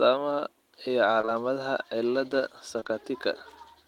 astaamaha iyo calaamadaha cillada Sakatika?